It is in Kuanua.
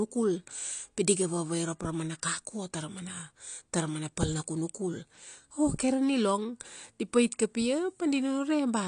kunukul. Pi di ga vavairop ra mana kako tara mana, tara mana pal na kunukul. Go kake ra nilong. Di pait kapia pa di nunure ba